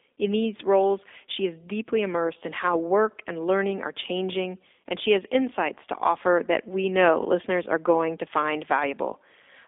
In these roles, she is deeply immersed in how work and learning are changing, and she has insights to offer that we know listeners are going to find valuable.